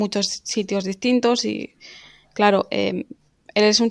muchos sitios distintos y claro, em, él es un